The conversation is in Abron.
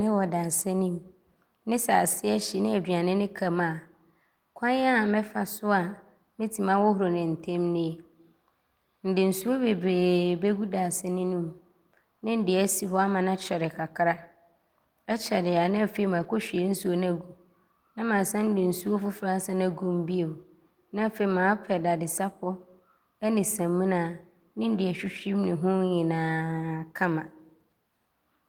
wɔ daasɛne mu ne sɛ aseɛ hye ne aduane ne kam a, kwan a mɛfa so a mɛtim ahohoro ne ntɛm nie. Nde nsuo bebree bɛgu daasɛne ne mu ne nde asi hɔ ama no akyɛre kakra. Ɔkyɛre a ne afei maakɔhwie nsuo no agu ne maasane de nsuo foforɔ asane agum bio ne afei maapɛ dade sapɔ ne saminaa ne nde atwitwim ne ho nyinaa kama